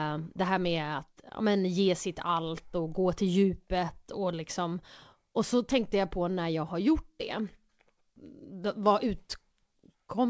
det här med att ja, men, ge sitt allt och gå till djupet och liksom och så tänkte jag på när jag har gjort det, vad utkomsten